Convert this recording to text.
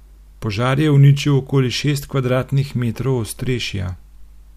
Požar je uničil okoli šest kvadratnih metrov ostrešja.